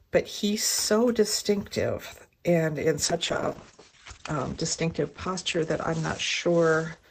But he's so distinctive and in such a um, distinctive posture that I'm not sure